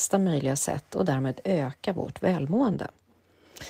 möjliga sätt och därmed öka vårt välmående.